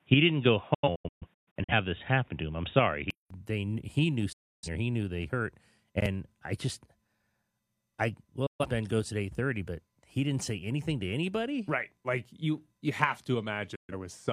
he didn't go home and have this happen to him. I'm sorry, he they he knew or he knew they hurt, and I just I will Ben goes at 8:30, but he didn't say anything to anybody. Right, like you you have to imagine there was